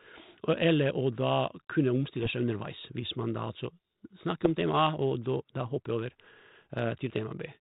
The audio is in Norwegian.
og Eller å da kunne omstille seg underveis hvis man da altså snakke om tema A og då da hoppe over til tema B.